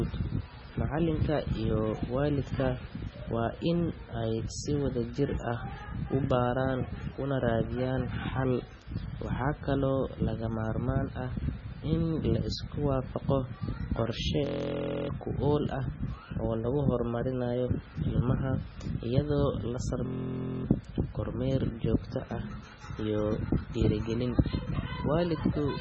macallinka iyo waalidka waa in ay si wadajir ah u baaraan una raadiyaan xal. Waxaa kaloo lagama maarmaan ah in la isku waafaqo qorshe wax-ku-ool ah oo lagu horumarinayo ilmaha, iyadoo la samaynayo kormeer joogto ah iyo dhiirrigelin. Waalidka